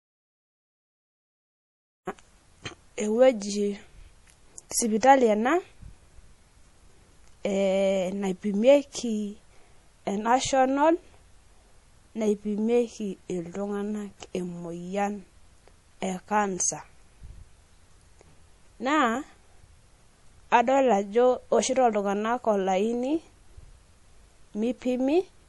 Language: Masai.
sipitali ena naipimieki e national naipimieki iltung'anak emoiyian e cancer, naa adol ajo ewoshito iltung'anak olaini mipimi